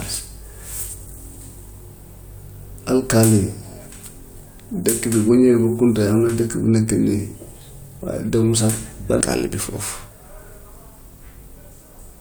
xaalis. Alkaly dëkk bi boo ñëwee ba kounta am na dëkk bu nekkee nii, waa dem na sax ba galle bi foofu